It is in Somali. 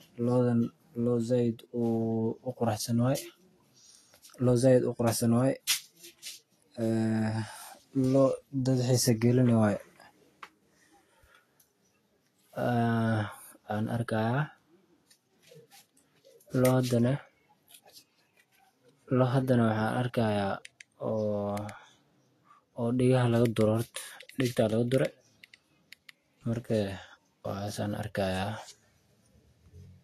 loo sait uxanuunsan waye mid dadka xiisa galini ayaan arki haaya waxaan arki haaya degta ayaa laga dure waxaas ayaan arki haaya.